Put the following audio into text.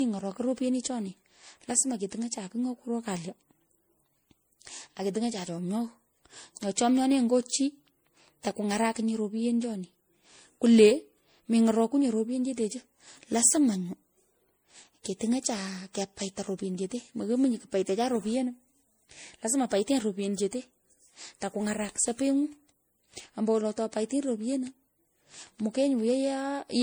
ny’orokoi ropyenichoni, lasma ketung’ocha kigh nyo kuro kalya aa ketung'ocha chamyogh nyo chomyonenyi ngo chi takung’rakinyi ropyenichoni, kwulee, meny’oroku nye ropyenichete chu. Lasma nyu, ketungochaa, kepaita ropyenichete moghomonye kupaitocha repyenu lasma paiteny ropyenichete, takuny'arak sopeng'u, ombowolo ato paitinyi ropyenu, mukenyi wiyo